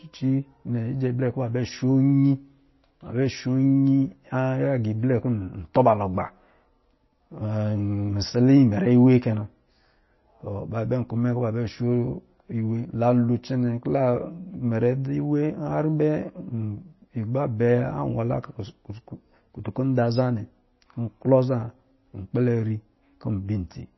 cici njɛ blɛ kɔ̄ ba bɛ sho nyi, ha bɛ sho iwe halo cɛnɛ kɛ na mara adza iwe yari ba igba bɛɛ anwala kutu kɔ̄ nda za nnɛ nklɔ za nkpɛlɛ ri kɔ̄ nba itsi